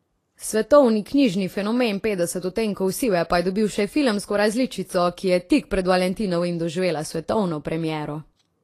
Svetovni knjižni fenomen Petdeset odtenkov sive pa je dobil še filmsko različico, ki je tik pred valentinovim doživela svetovno premiero.